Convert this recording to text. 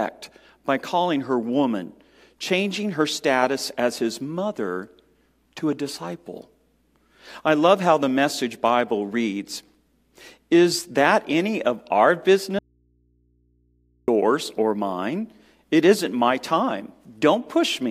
by calling her woman, changing her status as his mother to a disciple. I love how the Message Bible reads. Is that any of our business, yours, or mine? It isn't my time. Don't push